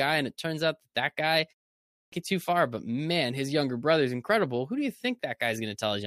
guy and it turns out that that guy, he it too far, but man, his younger brother is incredible. Who do you think that guy's going to tell his